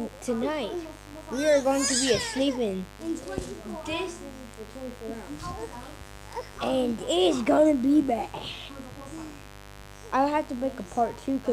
tonight, we are going to be asleep in this for 24 hours. And it's gonna be bad. I'll have to make a part two because